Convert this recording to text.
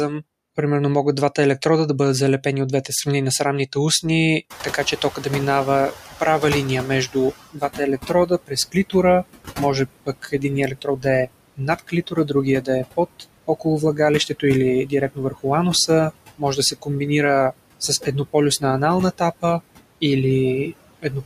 Примерно могат двата електрода да бъдат залепени от двете страни на срамните устни, така че тока да минава по права линия между двата електрода през клитора, може пък един електрод да е над клитора, другия да е под около влагалището или директно върху ануса, може да се комбинира с еднополюсна анална тапа или